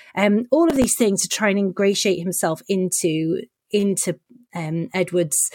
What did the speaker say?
Um, all of these things to try and ingratiate himself into into um, Edward's